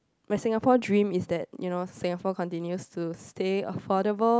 my Singapore dream is that you know Singapore continues to stay affordable